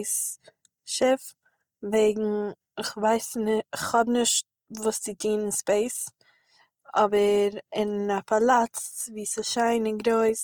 וועגן, איך ווייס נישט- איך האב נישט וואס צו טוהן אין ספעיס, אבער אין א פאלאץ וואו ס'שיין און גרויס